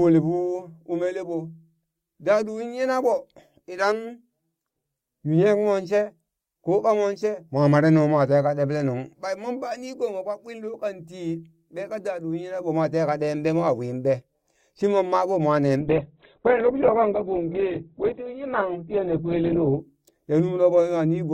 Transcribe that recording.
wole fu umele ɓo daɓun yina ɓo idan yu nyek mon she ko ɓamon she mo mare nung mote ka ɓeble nung ɓa inmon ba nigomo kpak ɓwin loka ti ɓeka daɗun yina ɓo mote ka ɗeenɓe mon win ɓe? shimon man ɓo mon neen ɓe? kwen luk sho kang kaɓon ge ɓweti yimang tiya ne kwele lo ya lub noɓon nwa